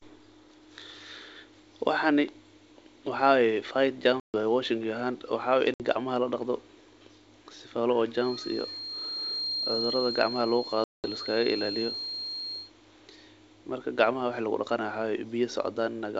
Waxan waxa waye fight germs washing your hands waxa waye ladagal jermis sifa gacmaha lodaqdo cudurada gacamaha lagaqado laiskailaliyo. Waxa udaqi inta biyo